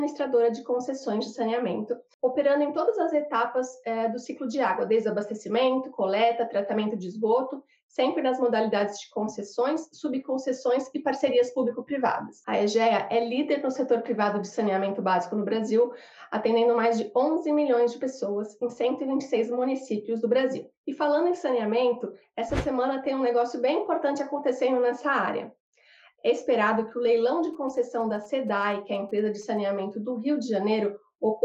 administradora de concessões de saneamento, operando em todas as etapas é, do ciclo de água, desde abastecimento, coleta, tratamento de esgoto, sempre nas modalidades de concessões, subconcessões e parcerias público-privadas. A EGEA é líder no setor privado de saneamento básico no Brasil, atendendo mais de 11 milhões de pessoas em 126 municípios do Brasil. E falando em saneamento, essa semana tem um negócio bem importante acontecendo nessa área é esperado que o leilão de concessão da SEDAI, que é a empresa de saneamento do Rio de Janeiro, ocorra